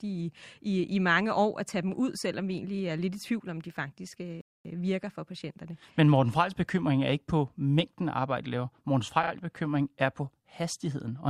i, i, i mange år, at tage dem ud, selvom vi egentlig er lidt i tvivl, om de faktisk øh, virker for patienterne. Men Morten Frejls bekymring er ikke på mængden arbejde, laver. Morten Frejls bekymring er på hastigheden. Og